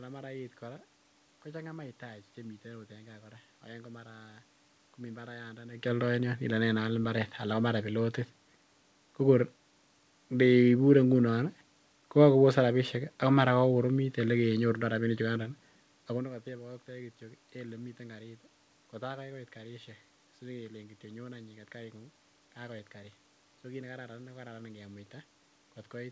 maraiit kora komii mbara yanda nekialda enion Ile nenaal mbaret anan pilotit kokor inebure ngunon kokabosak rabinik komara kokoromot elekenyorundo rabinik chugan ako nekatebokoktoi kityo en elemiten karit kotagai koit karisiek sinyekelein kityo nyoon eny iket karingu kakoit karit, so kinekararan inei kararan ingemuita kotkoit